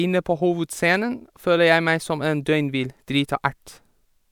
Inne på Hovudscenen føler jeg meg som en døgnvill , drita ert.